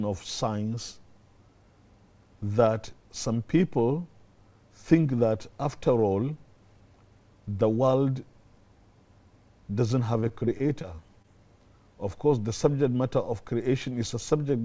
of science that some people think that after all, the world doesn't have a creator. Of course, the subject matter of creation is a subject